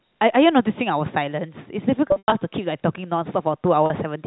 are are you noticing our silence it's difficult for us to keep like talking nonstop for two hour seventeen